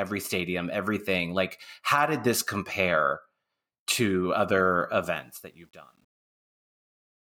every stadium everything like how did this compare to other events that you've done